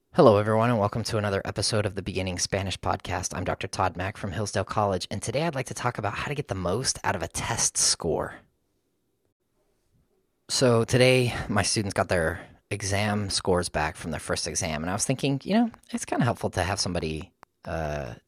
Hello, everyone, and welcome to another episode of the Beginning Spanish Podcast. I'm Dr. Todd Mack from Hillsdale College, and today I'd like to talk about how to get the most out of a test score. So, today my students got their exam scores back from their first exam, and I was thinking, you know, it's kind of helpful to have somebody uh,